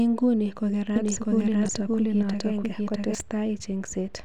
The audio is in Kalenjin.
inguni ko kerat sukulinotok wikit agenge kotestai chengset.